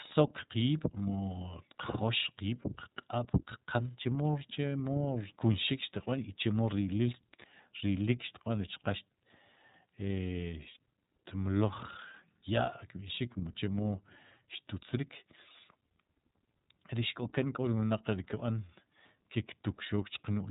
sok qiib'mu tiq joox qiib' qq'aab'qq'an chemo chemo rkunxik xtiqb'an i chemo rilil rilik xtiq b'an rech qa e xtmloj ya'kb'ixik mu chemo xtutz rik ri xk'oken k'o ri wnaq kb'an ktukxook chqe